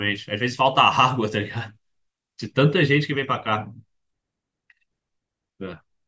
praticamente. Às vezes falta água, tá ligado? De tanta gente que vem pra cá. É.